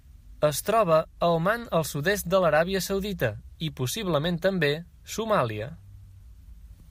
Es troba a Oman el sud-est de l'Aràbia Saudita i, possiblement també, Somàlia.